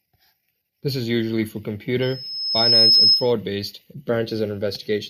This is usually for computer, finance and fraud based branches and investigations.